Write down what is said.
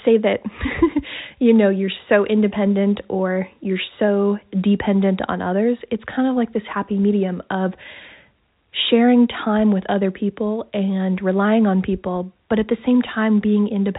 say that, you know, you're so independent or you're so dependent on others. It's kind of like this happy medium of sharing time with other people and relying on people, but at the same time being